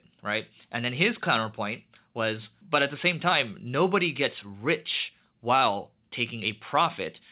right? And then his counterpoint was, but at the same time, nobody gets rich while taking a profit